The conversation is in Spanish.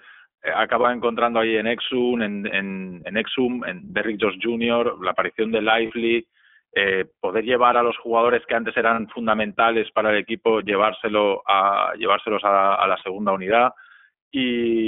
eh, acaba encontrando ahí en Exum, en, en, en Derrick Josh Jr., la aparición de Lively, eh, poder llevar a los jugadores que antes eran fundamentales para el equipo, llevárselo a, llevárselos a la, segunda unidad. Y,